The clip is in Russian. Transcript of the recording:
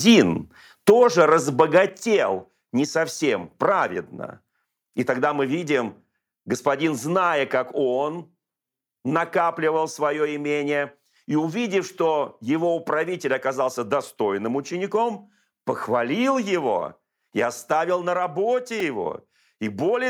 тоже разбогател не совсем праведно. И тогда мы видим, господин, зная, как он накапливал свое имение, и увидев, что его управитель оказался достойным учеником, похвалил его и оставил на работе его – и более